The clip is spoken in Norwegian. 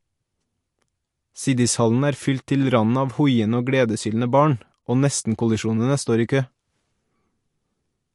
Siddishallen er fylt til randen av hoiende og gledeshylende barn, og nestenkollisjonene står i kø.